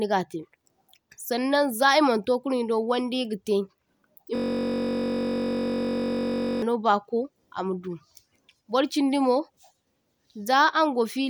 niga te, saŋnaŋ za imaŋ to kurnye do waŋdi gate naŋo bako amado. Bar chindi mo za aŋgo fili